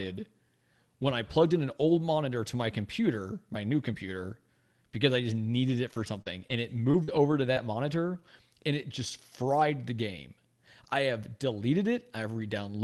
when I plugged in an old monitor to my computer, my new computer, because I just needed it for something. And it moved over to that monitor and it just fried the game. I have deleted it, I've redownloaded